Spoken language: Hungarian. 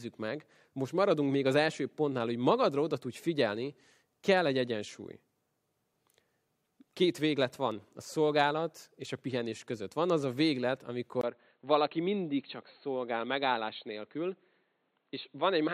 meg, most maradunk még az első pontnál, hogy magadra oda tudj figyelni, kell egy egyensúly. Két véglet van, a szolgálat és a pihenés között. Van az a véglet, amikor valaki mindig csak szolgál megállás nélkül, és van egy